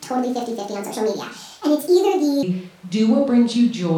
totally 50 50 on social media. And it's either the do what brings you